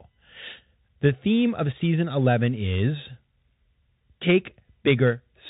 The theme of season 11 is take bigger